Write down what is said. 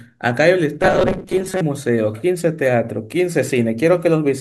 acá hay un listado de 15 museos, 15 teatros, 15 cines, quiero que los